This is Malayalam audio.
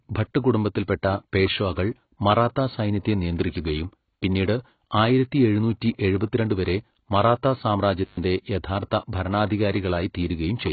ഭട്ട് കുടുംബത്തിൽപ്പെട്ട പേഷ്വാകൾ മറാത്താസൈന്യത്തെ നിയന്ത്രിക്കുകയും, പിന്നീട് ആയിരത്തി എഴുന്നൂറ്റി എഴുപത്തിരണ്ട് വരെ മറാത്താ സാമ്രാജ്യത്തിൻ്റെ യഥാർത്ഥ ഭരണാധികാരികളായിത്തീരുകയും